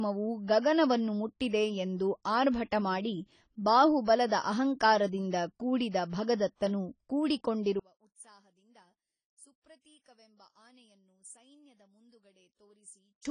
ಗಗನವನ್ನು ಮುಟ್ಟಿದೆ ಎಂದು ಆರ್ಭಟಮಾಡಿ ಬಾಹುಬಲದ ಅಹಂಕಾರದಿಂದ ಕೂಡಿದ ಭಗದತ್ತನು ಕೂಡಿಕೊಂಡಿರುವ ಉತ್ಸಾಹದಿಂದ ಸುಪ್ರತೀಕವೆಂಬ ಆನೆಯನ್ನು ಸೈನ್ಯದ ಮುಂದುಗಡೆ ತೋರಿಸಿ